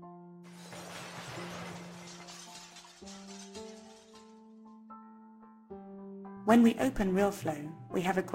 When we open RealFlow, we have a